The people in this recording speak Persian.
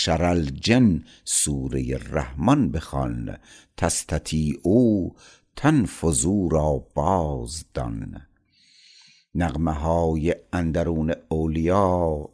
الجن سوره رحمان بخوان تستتی او فزورا را بازدان نغمه های اندرون اولیا